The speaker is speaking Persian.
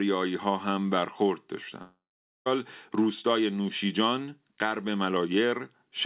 آریایی ها هم برخورد داشتن مثال روستای نوشیجان، قرب ملایر،